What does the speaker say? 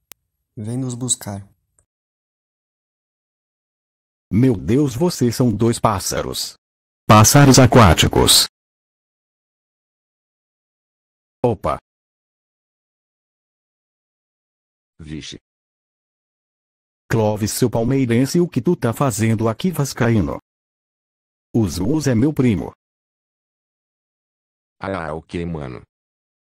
Vem nos buscar. Meu Deus, vocês são dois pássaros. Pássaros aquáticos. Opa. Vixe. Clóvis, seu palmeirense, o que tu tá fazendo aqui, Vascaíno? O Zuz é meu primo. Ah, ah ok, mano